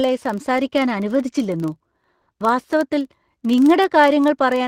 സംസാരിക്കാൻ അനുവദിച്ചില്ലെന്നോ! വാസ്തവത്തിൽ നിങ്ങടെ കാര്യങ്ങൾ പറയാൻ